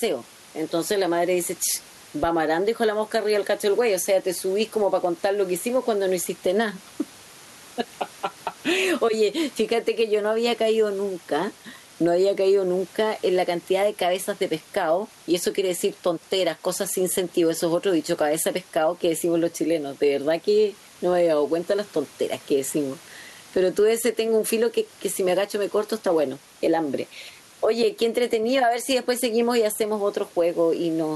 aseo. Entonces la madre dice, "Ch, va marando, hijo la mosca arriba del cacho del güey. O sea, te subís como para contar lo que hicimos cuando no hiciste nada. Oye, fíjate que yo no había caído nunca, no había caído nunca en la cantidad de cabezas de pescado, y eso quiere decir tonteras, cosas sin sentido, eso es otro dicho, cabeza de pescado que decimos los chilenos. De verdad que no me había dado cuenta de las tonteras que decimos. Pero tú ese tengo un filo que, que si me agacho me corto, está bueno, el hambre. Oye, qué entretenido, a ver si después seguimos y hacemos otro juego y nos